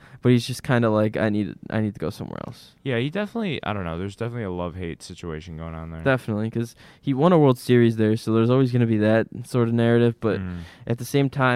but he's just kind of like I need I need to go somewhere else. Yeah, he definitely I don't know. There's definitely a love hate situation going on there. Definitely because he won a World Series there, so there's always going to be that sort of narrative. But mm. at the same time,